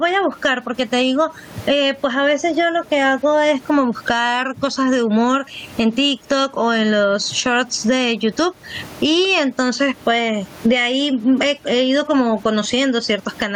voy a buscar porque te digo, eh, pues a veces yo lo que hago es como buscar cosas de humor en TikTok o en los shorts de YouTube y entonces pues de ahí mm, he, he ido como conociendo ciertos